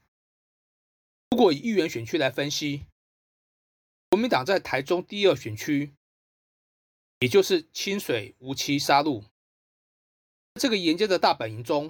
如果以议员选区来分析，国民党在台中第二选区，也就是清水无期杀戮。这个严家的大本营中，